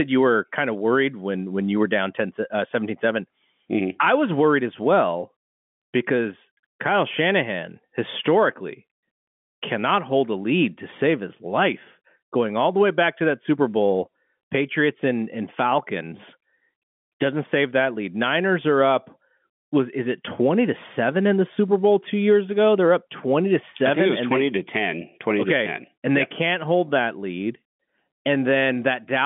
you were kind of worried when when you were down 10, uh, 17-7. Mm-hmm. I was worried as well because Kyle Shanahan historically cannot hold a lead to save his life going all the way back to that Super Bowl, Patriots and, and Falcons doesn't save that lead. Niners are up was is it 20 to 7 in the Super Bowl 2 years ago? They're up 20 to 7. it was 20 they, to 10, 20 okay, to 10. And yep. they can't hold that lead. And then that